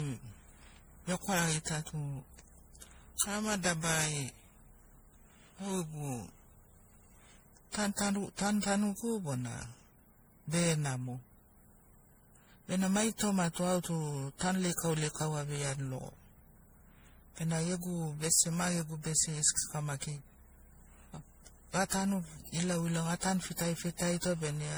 vekwaragi ta tu karama dabarai au gegu tantanu tantanugu bona be namo bena mai toma tu autu tanu leikau leikau aveiani logo bena gegu bese ma gegu bese gesi kika maki gatanu ilauilau atanu fitarifitarito bena